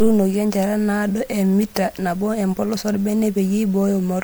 Tuunoki enchata naadoo emita nabo tempolos orbene peyie eibooyo